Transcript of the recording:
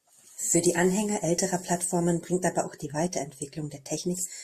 Für die Anhänger älterer Plattformen bringt aber auch die Weiterentwicklung der Technik